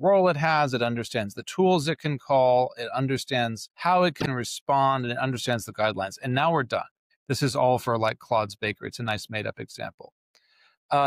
role it has. It understands the tools it can call. It understands how it can respond and it understands the guidelines. And now we're done. This is all for like Claude's Baker. It's a nice made up example. Uh,